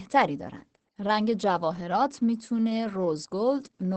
بهتری دارند. رنگ جواهرات میتونه روزگلد،